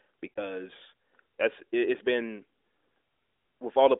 because that's it, has been with all the